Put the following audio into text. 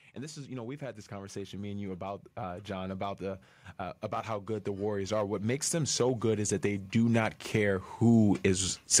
and this is, you know, we've had this conversation, me and you, about uh, Jon, about the uh, about how good the Warriors are. What makes them so good is that they do not care who is